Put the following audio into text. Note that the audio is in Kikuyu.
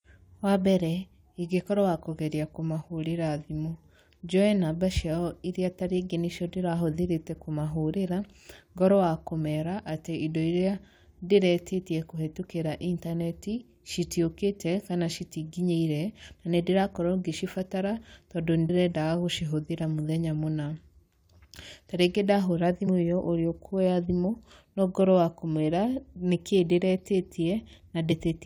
Wa mbere, ingĩkorwo wa kũgeria kũmahũrĩra thimũ. Njoe namba ciao irĩa tarĩngĩ nĩcio ndĩrahũthĩrĩte kũmahũrĩra, ngorwo wa kũmeera atĩ indo irĩa ndĩretĩtie kũhetũkĩra intaneti, citiũkĩte, kana citinginyĩire, na nĩ ndĩrakorwo ngĩcibatara, tondũ nĩ ndĩrendaga gũcihũthĩra mũthenya mũna. Tarĩngĩ ndahũra thimũ ĩyo, ũrĩa ũkuoya thimũ, no ngorwo wa kũmũĩra nĩkĩĩ ndĩretĩtie, na ndetĩtie